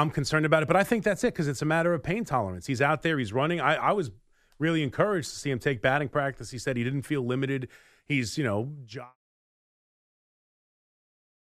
am concerned about it, but I think that's it because it's a matter of pain tolerance. He's out there, he's running. I, I was really encouraged to see him take batting practice. He said he didn't feel limited. He's you know jogging out there. He's not really running out there, but